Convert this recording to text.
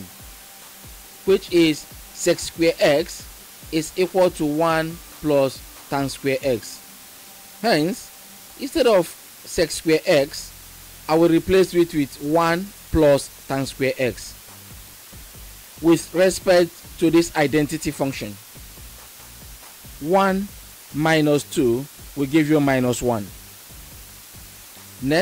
which is sec square x is equal to 1 plus tan square x. Hence, instead of sec square x, I will replace it with 1 plus tan square x with respect to this identity function. 1 minus 2 will give you minus 1.